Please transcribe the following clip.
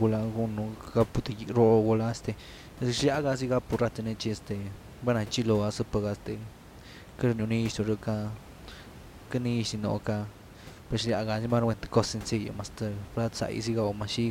gulá gúnu gán gapu th gyú ro’h gulá este xlýa ga zy gapu ráthe ni tchi, este valna tchiloo’a zëpha ga este queity ryw nix dyw rhk, queity nix di nú khá, per xlía ga zy maru guen cos sencill’y mas th plat bzágy zy gaw mas xiga